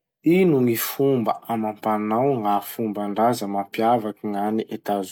Ino gny fomba amam-panao na fomban-draza mampiavaky gn'any Etazonia